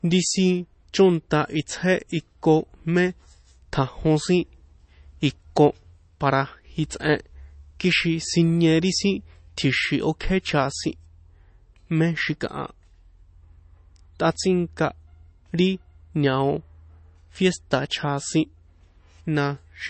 ri sin chónta itsjé iko mé tjajon sin iko para itsꞌen kixin sinie ri sin tji̱xi̱n ókjé chjasin mé xi̱kaha tꞌatsínka ri ñao fiésta̱ chjasin na